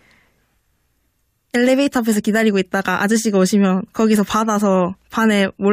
엘리베이터 앞에서 기다리고 있다가 아저씨가 오시면 거기서 받아서 반에